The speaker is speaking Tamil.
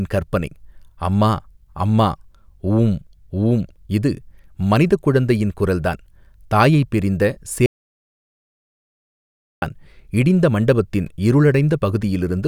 கற்பனை அம்மா அம்மா ஊம் ஊம் இது மனிதக் குழந்தையின் குரல்தான் தாயைப் பிரிந்த சேயின் குரல்தான் இடிந்த மண்டபத்தின் இருளடைந்த பகுதியிலிருந்து